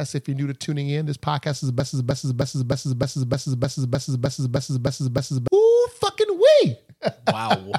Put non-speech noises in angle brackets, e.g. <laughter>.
If you're new to tuning in, this podcast is about Ooh, fucking we? <laughs> Wow.